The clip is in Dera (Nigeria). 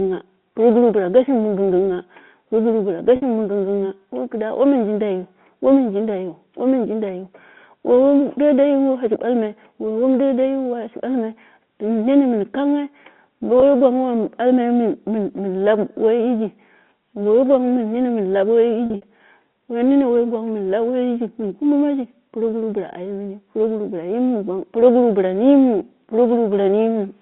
proguru bila gashimu mi gingɨngha wai kida wai miu jindai wu, wai ani jindai wu, wai min jindaiwu, bo wai wum daidai wu shiji bulmai, bo wai wan daidai wu ashi balmai gin bomiu kanghai, wuu balmai mun lab wa yiji, bo wai bammu wun balmai mun labn wai yiji, kun kummai, ku lammai yiji, mun kummaji, proguru bila aye mini, bila yimu mi gwang proguru bila neni mu proguru bila nimmu.